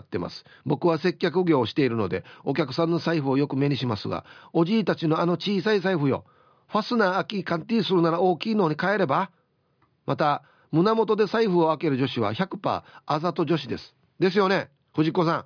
ってます。僕は接客業をしているので、お客さんの財布をよく目にしますが、おじいたちのあの小さい財布よ。ファスナー開きィーするなら大きいのに変えればまた、胸元で財布を開ける女子は100%あざと女子です。ですよね藤子さ